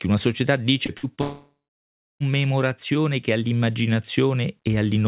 una società dice più commemorazione che all'immaginazione e